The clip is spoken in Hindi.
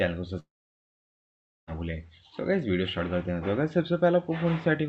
चैनल को सब्सक्राइब भूलें सो गाइज वीडियो स्टार्ट करते हैं तो गाइज सबसे पहले आपको फोन सेटिंग